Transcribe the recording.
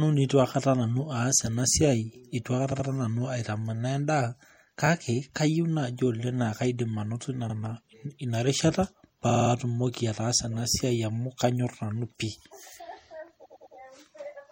nitu akata aas ena siai itu akata nanu aitamanaa endaa kake kayieu naai naa kaidim anoto ena rishata amu kanyorr pii.